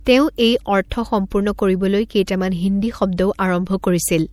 তেওঁ এই অৰ্থ সম্পূৰ্ণ কৰিবলৈ কেইটামান হিন্দী শব্দও আৰম্ভ কৰিছিল....